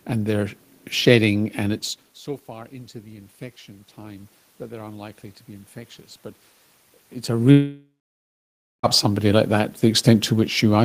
and they're shedding, and it's so far into the infection time that they're unlikely to be infectious. But it's a real up somebody like that, the extent to which you